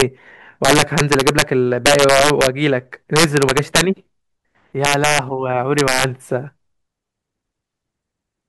وقال لك هنزل اجيب لك الباقي واجي لك نزل وما جاش تاني يا لهوي عمري ما هنسى